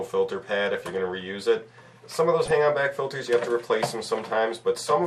filter pad if you're going to reuse it. Some of those hang-on back filters, you have to replace them sometimes, but some